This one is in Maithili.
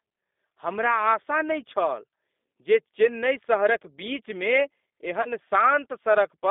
हमरा आशा नहि छल जे चेन्नई शहरक बीचमे एहन शान्त सड़क